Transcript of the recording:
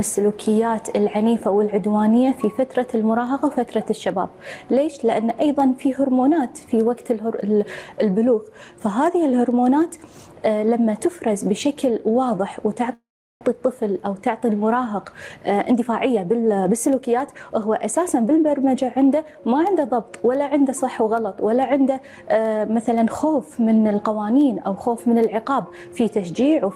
السلوكيات العنيفة والعدوانية في فترة المراهقة وفترة الشباب ليش؟ لأن أيضا في هرمونات في وقت البلوغ فهذه الهرمونات آه، لما تفرز بشكل واضح وتعطي الطفل أو تعطي المراهق آه، اندفاعية بالسلوكيات هو أساسا بالبرمجة عنده ما عنده ضبط ولا عنده صح وغلط ولا عنده آه، مثلا خوف من القوانين أو خوف من العقاب في تشجيع